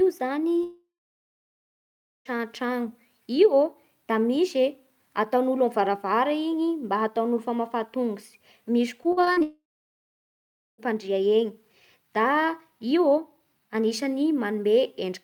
io zany antrano. Iô da misy e ataon'olo amin'ny varavara mba hataon'olo famafa tongotsy. Misy koa ny tongo-panadria eny, da io anisany manome endriky